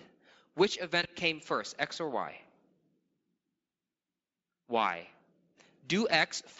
which event came first, X or Y? Y. Do X